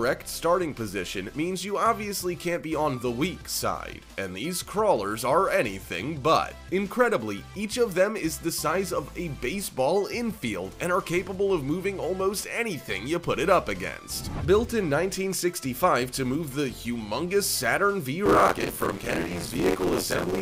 correct starting position means you obviously can't be on the weak side, and these crawlers are anything but. Incredibly each of them is the size of a baseball infield and are capable of moving almost anything you put it up against. Built in 1965 to move the humongous Saturn V rocket from Kennedy's Vehicle Assembly